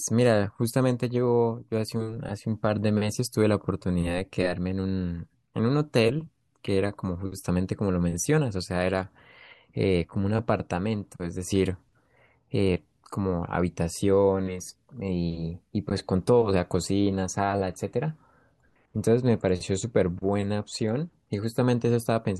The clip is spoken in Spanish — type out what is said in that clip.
mira, justamente yo, yo hace un, hace un par de meses tuve la oportunidad de quedarme en un, en un hotel que era como justamente como lo mencionas, o sea, era eh, como un apartamento, es decir. eh, como habitaciones y, y pues con todo, o sea, cocina, sala, etcétera. Entonces me pareció súper buena opción y justamente eso estaba